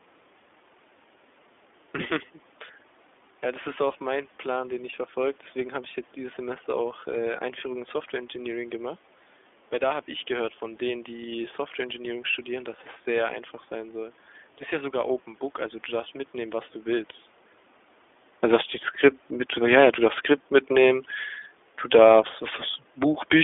Ja, das ist auch mein Plan, den ich verfolge. Deswegen habe ich jetzt dieses Semester auch äh, Einführung in Software Engineering gemacht. Weil da habe ich gehört von denen, die Software Engineering studieren, dass es sehr einfach sein soll. Das ist ja sogar Open Book, also du darfst mitnehmen, was du willst. Also darfst du die Skript mit, so, ja, ja, du darfst Skript mitnehmen, du darfst, was hast du, Buch, Bücher